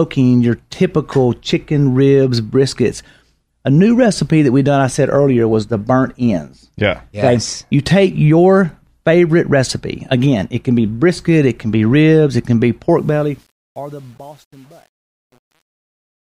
smoking your typical chicken, ribs, briskets. A new recipe that we have done, I said earlier, was the burnt ends. Yeah. Yes. Okay? You take your favorite recipe. Again, it can be brisket, it can be ribs, it can be pork belly, or the Boston butt, and drizzle some